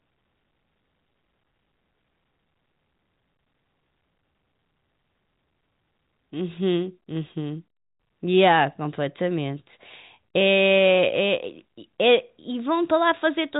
Uhum, uhum. Yeah, completamente. É, é- é- e vão para lá fazer